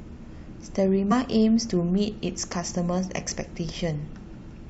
Sterimar aims to meet its customers' expectations